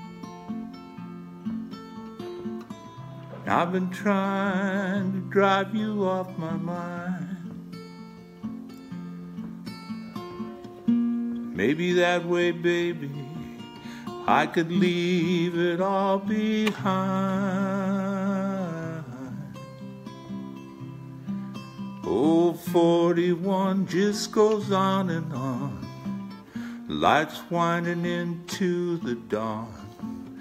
I've been trying to drive you off my mind. Maybe that way, baby, I could leave it all behind. Oh, 41 just goes on and on, lights winding into the dawn.